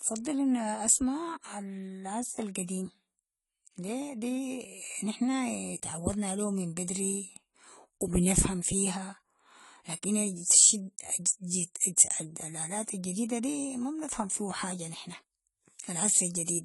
بفضل أني أسمع العزف القديم، لي دي نحن اتعودنا ليهو من بدري و بنفهم فيها، لكن الشي الالات الجديدة دي مابنفهم فيو حاجة نحن، العزف الجديد